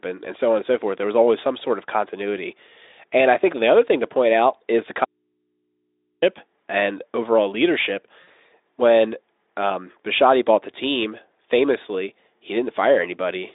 and, and so on and so forth. There was always some sort of continuity. And I think the other thing to point out is the ownership and overall leadership. When um, Bisciotti bought the team, famously, he didn't fire anybody